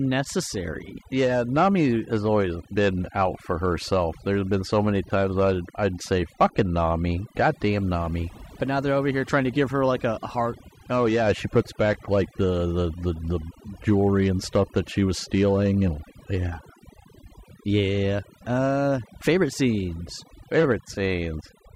unnecessary. Yeah, Nami has always been out for herself. There's been so many times I'd, I'd say, fucking Nami, goddamn Nami but now they're over here trying to give her like a, heart. Oh yeah, she puts back like the, the the the jewelry and stuff that she was stealing, and like yeah, yeah. Uh, favorite scenes. Favorite scenes.